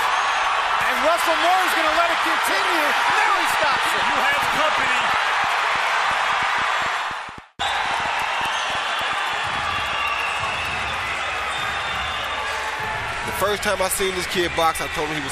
Russell Mora is going to let it continue. Now he stops it. You have company. The first time I seen this kid box, I told him he was